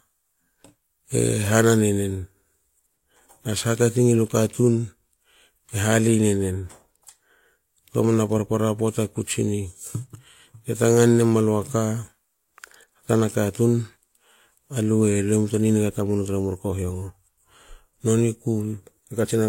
e hanan enen na shaka ti ngil na katun e hali enen ktomna mna parpara pota ku tsini "te tanga nine malua ka tra tanna katun alue luemu ta niniga tamulu tra murkohiongo." Noni ku te katsin